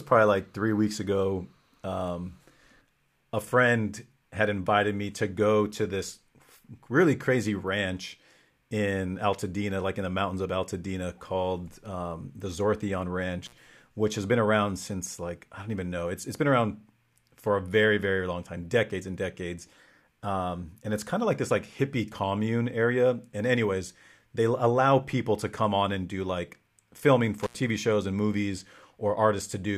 probably like 3 weeks ago. Um, a friend had invited me to go to this really crazy ranch in Altadena, like in the mountains of Altadena, called um, the Zorthian Ranch, which has been around since like I don't even know. It's it's been around for a very very long time, decades and decades. Um, and it's kind of like this like hippie commune area. And anyways, they allow people to come on and do like filming for TV shows and movies, or artists to do